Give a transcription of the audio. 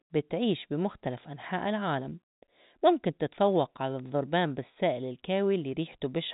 بتعيش بي مُختلف أنحاء العالم مُمكن تتفوّق على الظربان بالسّائل الكاوي لي ريحته بشعة